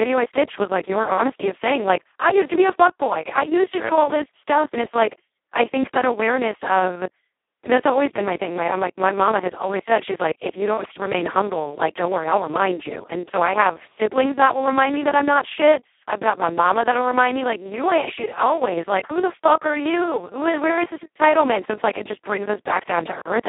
video I stitched was like your honesty of saying like I used to be a fuck boy, I used to do all this stuff, and it's like I think that awareness of that's always been my thing. My I'm like my mama has always said she's like if you don't remain humble, like don't worry, I'll remind you. And so I have siblings that will remind me that I'm not shit. I've got my mama that'll remind me like you ain't. She always like who the fuck are you? Who is where is this entitlement? So it's like it just brings us back down to earth,